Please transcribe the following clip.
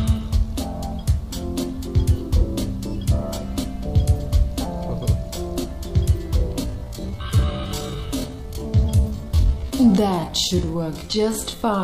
That should work just